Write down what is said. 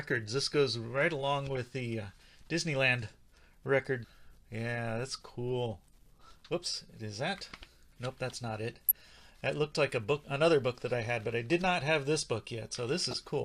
Records. This goes right along with the uh, Disneyland record. Yeah, that's cool. Oops, is that? Nope, that's not it. That looked like a book, another book that I had, but I did not have this book yet, so this is cool.